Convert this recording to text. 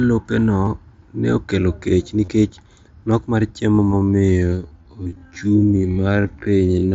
lopeno ne okelo kech nikech nok mar chiemo momiyo ochumi mar pinyno